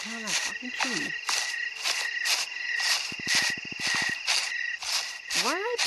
right that fucking tree. Why did I